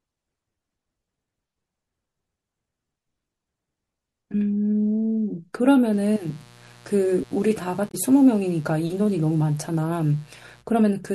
음, 그러면은 그 우리 다 같이 20명이니까 인원이 너무 많잖아. 그러면 그